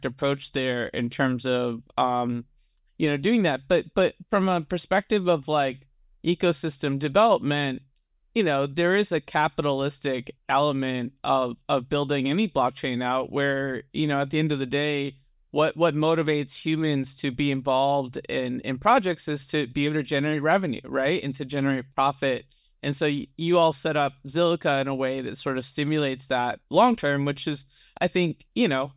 approach there in terms of um, you know doing that, but but from a perspective of like ecosystem development, you know there is a capitalistic element of of building any blockchain out where you know at the end of the day what what motivates humans to be involved in in projects is to be able to generate revenue right and to generate profit and so you, you all set up Zilliqa in a way that sort of stimulates that long term which is i think you know